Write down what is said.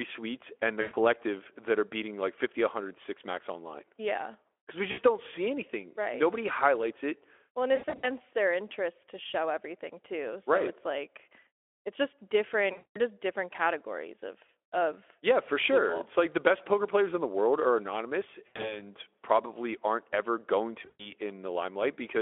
Sweets, and the collective that are beating like 50, 100 Six Max online. Yeah. Because we just don't see anything. Right. Nobody highlights it. Well, and it's against their interest to show everything too. So right. it's like, it's just different. just different categories of of yeah for sure people. it's like the best poker players in the world are anonymous and probably aren't ever going to in the limelight because